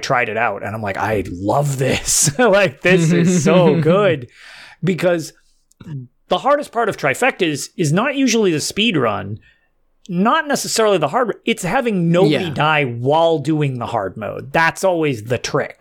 tried it out, and I'm like, I love this. like this is so good because the hardest part of trifecta is, is not usually the speed run not necessarily the hard it's having nobody yeah. die while doing the hard mode that's always the trick